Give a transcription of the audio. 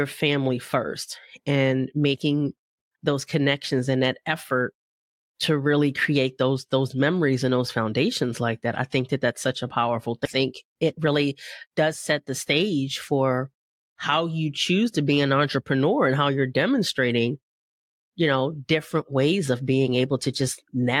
family first and making those connections and that effort to really create those those memories and those foundations like that i think that that's such a powerful thing think it really does set the stage for how you choose to be an entrepreneur and how you're demonstrating you know, different ways of being able to just